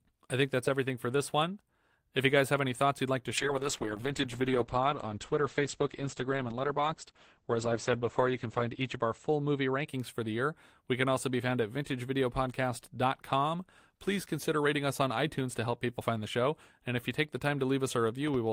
I think that's everything for this one. If you guys have any thoughts you'd like to share with us, we are Vintage Video Pod on Twitter, Facebook, Instagram, and Letterboxd, where, as I've said before, you can find each of our full movie rankings for the year. We can also be found at vintagevideopodcast.com. Please consider rating us on iTunes to help people find the show, and if you take the time to leave us a review, we will